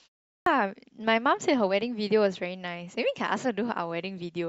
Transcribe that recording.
ya my mom said her wedding video was very nice maybe can ask her do our wedding video